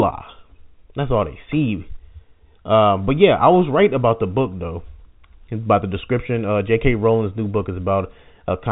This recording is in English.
That's all they see. Um, but yeah, I was right about the book though. By the description, uh, J.K. Rowling's new book is about a